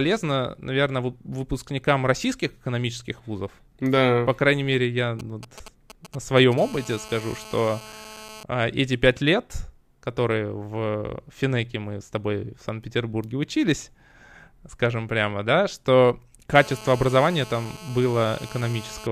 полезно, наверное, выпускникам российских экономических вузов. Да. По крайней мере, я вот на своем опыте скажу, что э, эти пять лет, которые в Финеке мы с тобой в Санкт-Петербурге учились, скажем прямо, да, что качество образования там было экономического